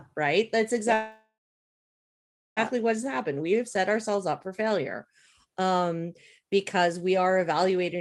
Right. That's exactly yeah. what has happened. We have set ourselves up for failure um, because we are evaluating